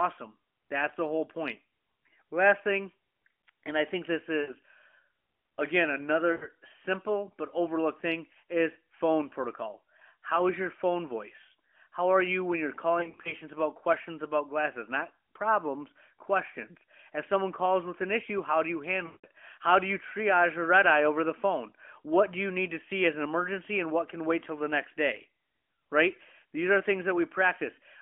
Awesome. That's the whole point. Last thing, and I think this is Again, another simple but overlooked thing is phone protocol. How is your phone voice? How are you when you're calling patients about questions about glasses? Not problems, questions. If someone calls with an issue, how do you handle it? How do you triage a red eye over the phone? What do you need to see as an emergency and what can wait till the next day? Right? These are things that we practice.